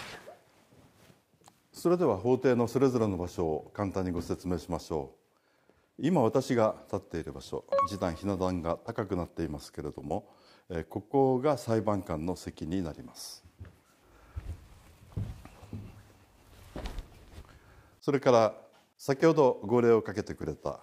それでは法廷のそれぞれの場所を簡単にご説明しましょう今私が立っている場所示談ひな壇が高くなっていますけれどもここが裁判官の席になりますそれから先ほど号令をかけてくれた